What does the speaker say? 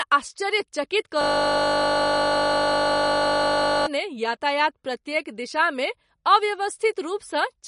आश्चर्यचकित करैत भेने यातायात प्रत्येक दिशामे अव्यवस्थित रूपसँ